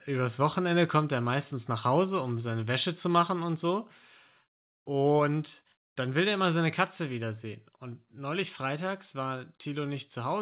übers Wochenende kommt er meistens nach Hause, um seine Wäsche zu machen und so. Und dann will er immer seine Katze wiedersehen. Und neulich freitags war Thilo nicht zu